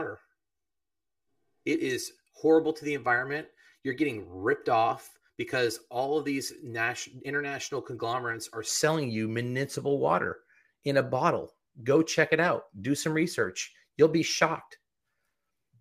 water. It is horrible to the environment. You're getting ripped off because all of these national international conglomerates are selling you municipal water in a bottle. Go check it out. Do some research. You'll be shocked.